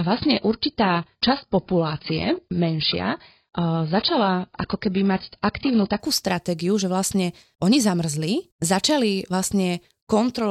vlastne určitá časť populácie, menšia, začala ako keby mať aktívnu takú stratégiu, že vlastne oni zamrzli, začali vlastne kontrolovať